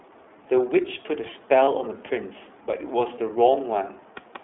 the witch put a spell on the prince but it was the wrong one